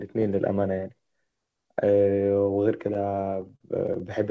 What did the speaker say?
الاتنين للأمانة يعني آه، وغير كده آه، بحب